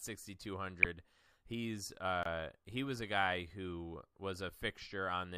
6200. He's uh, he was a guy who was a fixture on this